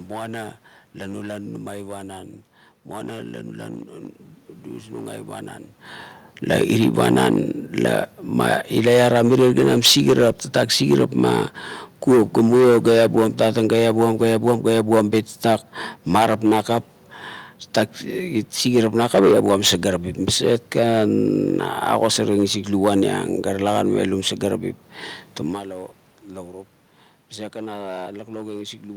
muana la nula nunama ai panan, muana la nule dusnung ai panan, la iri panan la ilu iaram meirie ganam sigarap tatak sigarap ma kuop ga muio ga iabuam tatang, ga iabuam, ga iabuam, ga iabuam ga bet "na" marap nakap, tatak sigarap nakap iabuam sagarabip, masetkan agosarieng isik luguan iang ga tulakan melum sagarabip toma launeip, maset kan aloklok iang isik